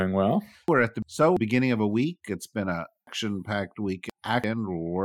well. So we're at the beginning of a week. It's been a action-packed weekend